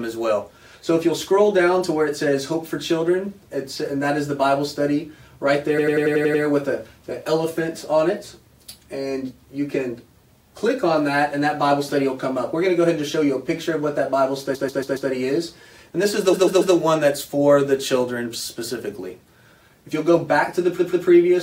as well. So if you'll scroll down to where it says Hope for Children, it's, and that is the Bible study right there with the, the elephant on it, and you can click on that and that Bible study will come up. We're going to go ahead and just show you a picture of what that Bible study is. And this is the one that's for the children specifically. If you'll go back to the previous